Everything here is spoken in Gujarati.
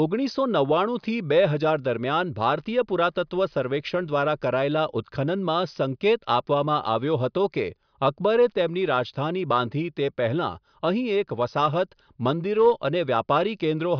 ઓગણીસસો નવ્વાણુંથી થી બે હજાર દરમિયાન ભારતીય પુરાતત્વ સર્વેક્ષણ દ્વારા કરાયેલા ઉત્ખનનમાં સંકેત આપવામાં આવ્યો હતો કે, અકબરે તેમની રાજધાની બાંધી તે પહેલાં અહીં એક વસાહત, મંદિરો અને વ્યાપારી કેન્દ્રો